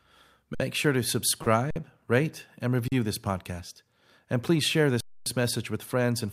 Make sure to subscribe, rate, and review this podcast. And please share this message with friends and